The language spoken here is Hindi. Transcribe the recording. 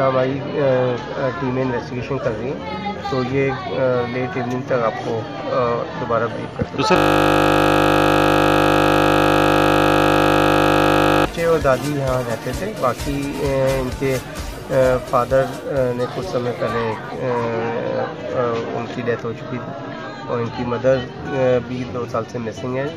हमारी टीम इन्वेस्टिगेशन कर रही हैं तो ये लेट इवनिंग तक आपको दोबारा ब्रीफ कर तो सर बच्चे और दादी यहाँ रहते थे बाकी इनके फादर ने कुछ समय पहले उनकी डेथ हो चुकी थी और इनकी मदर भी दो साल से मिसिंग है